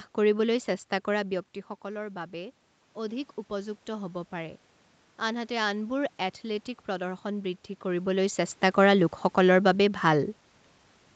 কৰিবলৈ চেষ্টা কৰা ব্যক্তিসকলৰ বাবে অধিক উপযুক্ত হ'ব পাৰে, আনহাতে আনবোৰ এথলেটিক প্ৰদৰ্শন বৃদ্ধি কৰিবলৈ চেষ্টা কৰা লোকসকলৰ বাবে ভাল।